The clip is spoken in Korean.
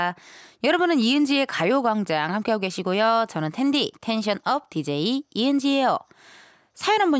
여러분은 이은지의 가요광장 함께하고 계시고요. 저는 텐디 텐션업 DJ 이은지예요. 사연 한번